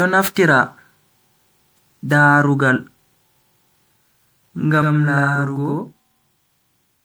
do naftira darugal ngam larugo